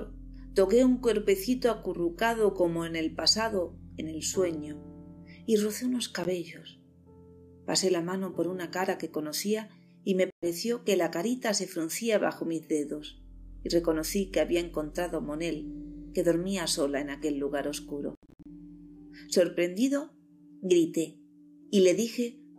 toqué un cuerpecito acurrucado como en el pasado, en el sueño, y rocé unos cabellos. Pasé la mano por una cara que conocía y me pareció que la carita se fruncía bajo mis dedos, y reconocí que había encontrado a Monel, que dormía sola en aquel lugar oscuro. Sorprendido, grité y le dije